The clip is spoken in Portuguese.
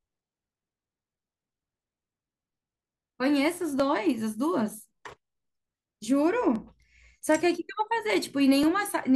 Conheço os dois, as duas, juro. Só que aí o que que eu vou fazer? Tipo, e nenhuma, sa-